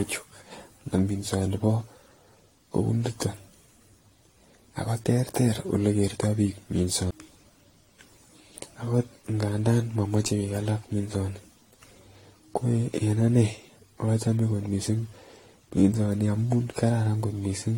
ngwechu anan minsonibo kouniton ako terter olekertoo biik minsoni. Akot ngandan momoche biik minsoni ko en anee achome kot missing amun kararan kot missing